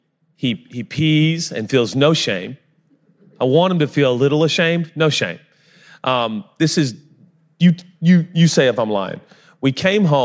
he he pees and feels no shame. I want him to feel a little ashamed. No shame. Um, this is you. You you say if I'm lying. We came